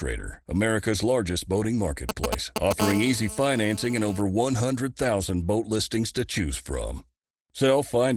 Trader, America's largest boating marketplace, offering easy financing and over 100,000 boat listings to choose from. Sell, find,